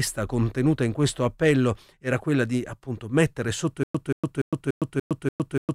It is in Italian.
contenuta in questo appello era quella di appunto mettere sotto